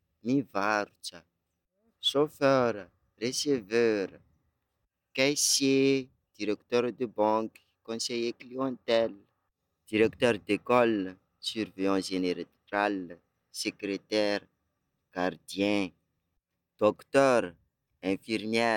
mpivarotra, saofera, receveur, caissier, directeur de banque, conseiller clientèle, directeur d'école, surveillant génere- rale, secretaire, gardien, docteur, infirmiére,